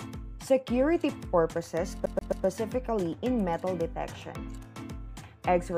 security purposes, specifically in metal detection. X-ray